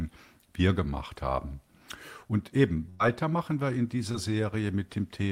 wir gemacht haben. Und eben, weitermachen wir in dieser Serie mit dem